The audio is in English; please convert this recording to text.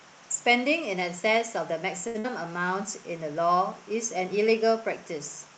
spending in excess of the maximum amount in the law is an illegal practice